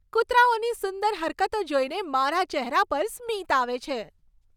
કુતરાઓની સુંદર હરકતો જોઈને મારા ચહેરા પર સ્મિત આવે છે.